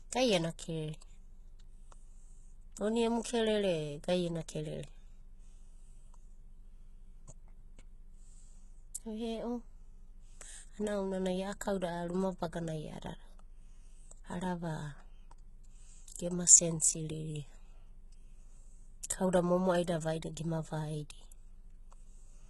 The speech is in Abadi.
Gai ena kerere? Oni emu kerere e gai ena kerere? a'na ounanai a'a kauda ruma baganai a'adada arava gema sensiriolia. Kauda momo'ai dada vaida gema vaida.